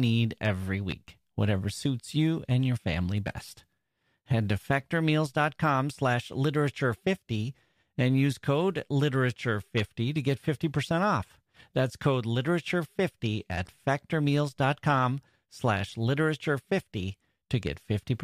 need every week, whatever suits you and your family best. Head to factormeals.com slash literature50 and use code literature50 to get 50% off. That's code literature50 at factormeals.com slash literature50 to get 50%